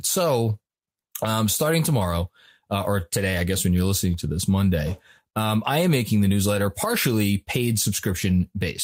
So, um, starting tomorrow, uh, or today, I guess, when you're listening to this Monday, um, I am making the newsletter partially paid subscription based.